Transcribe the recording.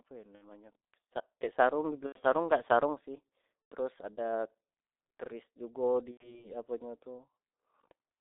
Apo namanya sarung dibilang sarung nggak sarung sih terus ada keris juga apanya tuh